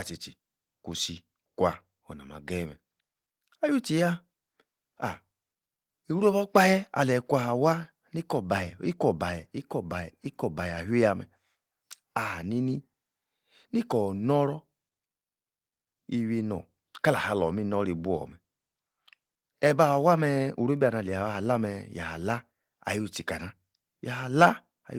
kpah-tchi-cthi kun-si kwa, onu-nan-mah geyi meh, Ah-you-tchi yah, ah-owureibor-okpahe ale-kwa-wah ni-kor-bahe, ikor-bahe, ikor-babe, ikor-bahe ah-fii-yah meh, ah-nanii, nikor-noror iweinor kalasa lor-meh inor-ribuor-meh ebah-waaah-meeeh owureibah ani-alia-lameeeh, yah-lah-ah-you-tchi kana? yah-ha-lah